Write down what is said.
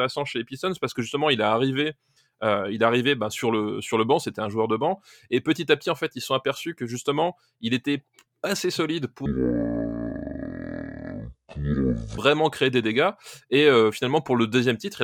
intéressant chez les parce que justement, il est arrivé. Euh, il arrivait bah, sur, le, sur le banc, c'était un joueur de banc, et petit à petit, en fait, ils sont aperçus que justement, il était assez solide pour, euh, pour vraiment créer des dégâts. Et euh, finalement, pour le deuxième titre,